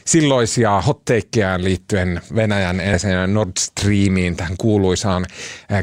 silloisia hotteikkiään liittyen Venäjän ja Nord Streamiin, tähän kuuluisaan äh,